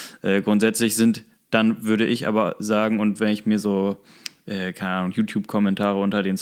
Äh, grundsätzlich sind, dann würde ich aber sagen, und wenn ich mir so, äh, keine Ahnung, YouTube-Kommentare unter den